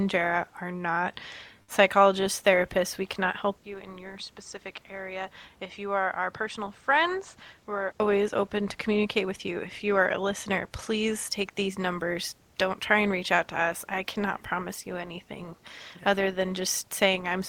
Jara are not psychologists, therapists. We cannot help you in your specific area. If you are our personal friends, we're always open to communicate with you. If you are a listener, please take these numbers. Don't try and reach out to us. I cannot promise you anything yeah. other than just saying, I'm